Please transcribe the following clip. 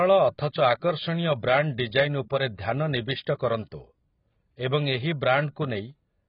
ଅଥଚ ଆକର୍ଷଣୀୟ brand design ଉପରେ ଧ୍ୟାନ ନିବିଷ୍ଟ କରନ୍ତୁ, ଏବଂ ଏହି ବ୍ରାଣ୍ଡକୁ ନେଇ